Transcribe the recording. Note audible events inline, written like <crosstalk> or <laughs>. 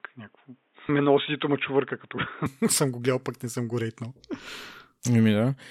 Някакво. Ме носи тома чувърка, като <laughs> съм го гледал, пък не съм го рейтнал. Ими да.